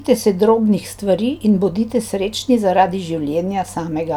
se drobnih stvari in bodite srečni zaradi življenja samega.